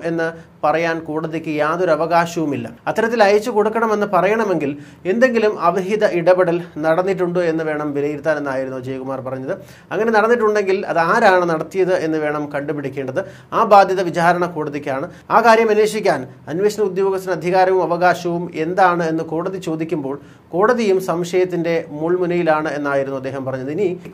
എന്ന് പറയാൻ കോടതിക്ക് യാതൊരു അവകാശവുമില്ല അത്തരത്തിൽ അയച്ചു കൊടുക്കണമെന്ന് പറയണമെങ്കിൽ എന്തെങ്കിലും അവിഹിത ഇടപെടൽ നടന്നിട്ടുണ്ടോ എന്ന് വേണം വിലയിരുത്താനെന്നായിരുന്നു ജയകുമാർ പറഞ്ഞത് പറഞ്ഞത് അങ്ങനെ നടന്നിട്ടുണ്ടെങ്കിൽ അത് ആരാണ് നടത്തിയത് എന്ന് വേണം കണ്ടുപിടിക്കേണ്ടത് ആ ബാധ്യത വിചാരണ കോടതിക്കാണ് ആ കാര്യം അന്വേഷിക്കാൻ അന്വേഷണ ഉദ്യോഗസ്ഥന് അധികാരവും അവകാശവും എന്താണ് എന്ന് കോടതി ചോദിക്കുമ്പോൾ കോടതിയും സംശയത്തിന്റെ മുൾമുനയിലാണ് എന്നായിരുന്നു അദ്ദേഹം പറഞ്ഞത് ഇനി